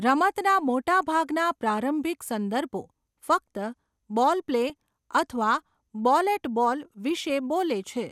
રમતના મોટાભાગના પ્રારંભિક સંદર્ભો ફક્ત 'બોલ પ્લે' અથવા 'બોલ એટ બોલ' વિશે બોલે છે.